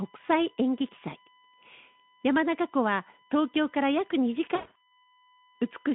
際演劇祭山中湖は東京から約2時間美